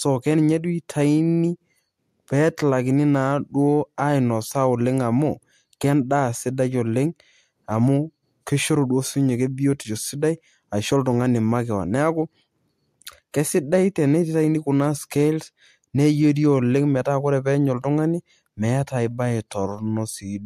keninye akeduoo itayuni nigilakini naaduo ainosa oleng' amu kendaa sidai oleng' amu kishoru duo sinye biotisho sidai ashu oltung'ani makeon, neeku kesidai tenitauni kuna scales neyieri oleng' metaa tenenya oltung'ani meeta ai baye torrono sii